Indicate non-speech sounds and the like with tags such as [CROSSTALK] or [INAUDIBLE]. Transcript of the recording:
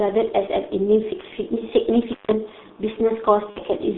regarded as an [UNINTELLIGIBLE] business cost that can